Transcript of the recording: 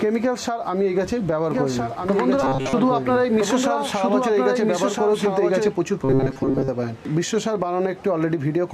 chemical সার আমি এই গাছে ব্যবহার করি না তো বন্ধুরা শুধু আপনারা এই মিশ্র সার সারা বছর এই গাছে ব্যবহার করেও কিন্তু এই গাছে প্রচুর পরিমাণে ফুল পেতে পারেন মিশ্র সার বানানো একটি অলরেডি ভিডিও